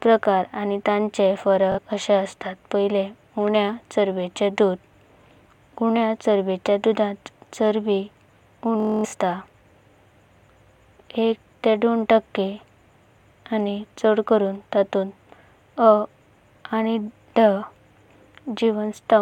प्रकार आणि त्यांच्या प्रकार असे अहतात उण्य चरबिकें दूध उण्य चरबिक्या दुधांत चरबी उणी अहतात। आणि छ्द करून ततूंत अ आणि ड जीवनसत्वं